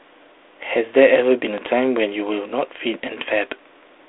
has there ever been A time when you were not fit and fab